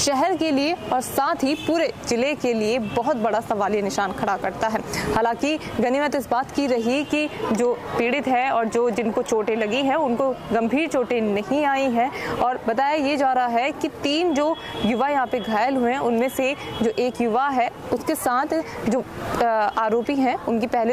शहर के लिए और साथ ही पूरे ज़िले के लिए बहुत बड़ा ये निशान खड़ा करता है हालांकि गनीमत इस बात की रही कि जो पीड़ित है और जो जिन जिनको चोटें लगी हैं उनको गंभीर चोटें नहीं आई हैं और बताया ये जा रहा है कि तीन जो युवा यहाँ पे घायल हुए हैं उनमें से जो एक युवा है उसके साथ जो आरोपी हैं उनकी पहले